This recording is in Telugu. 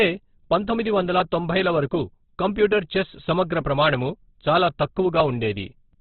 పంతొమ్మిది వందల తొంభైల వరకు కంప్యూటర్ చెస్ సమగ్ర ప్రమాణము చాలా తక్కువగా ఉండేది.